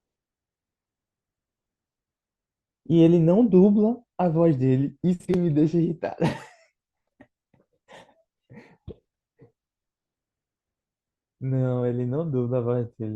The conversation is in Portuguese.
E ele não dubla a voz dele. Isso que me deixa irritada. Não, ele não dubla a voz dele,